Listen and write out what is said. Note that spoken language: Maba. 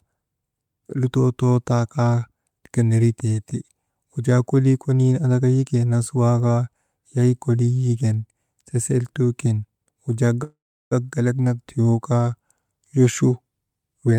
lutoo too taa kaa keneritee ti. Wujaa kolii konii andaka yikee nas waakaa yay kolii yiken seseltuu kin wujaa gak gelek nak tuyoo kaa, yochu